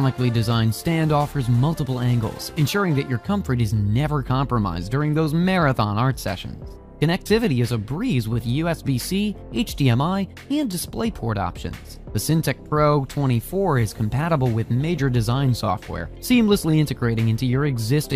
designed stand offers multiple angles, ensuring that your comfort is never compromised during those marathon art sessions. Connectivity is a breeze with USB-C, HDMI, and DisplayPort options. The Cintiq Pro 24 is compatible with major design software, seamlessly integrating into your existing